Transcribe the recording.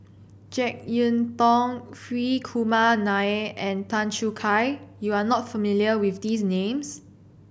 JeK Yeun Thong Hri Kumar Nair and Tan Choo Kai you are not familiar with these names